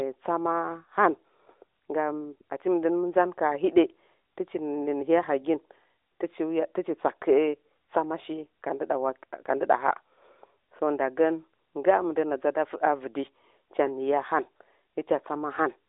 tsamg hai gam achi mɨndam mɨnzan kaha hidd tich ninihya hagin tɨchi uwa tɨchi tsakə tsamashi ka ndɨda awake ka ndɨda hall so ndagən ngga mɨn dən na dzadɨ a vɨdi hɨcha nihya han hɨcha tsama han.